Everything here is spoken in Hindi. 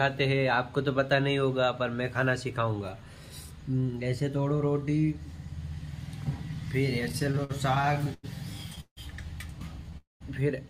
खाते हैं आपको तो पता नहीं होगा पर मैं खाना सिखाऊंगा हम्म, ऐसे तोड़ो रोटी फिर ऐसे लो साग फिर